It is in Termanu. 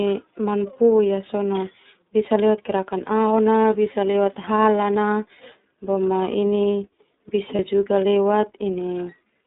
manupui ya sona bisa lewat gerakan aona, bisa lewat hala na, boma ini bisa juga lewat ini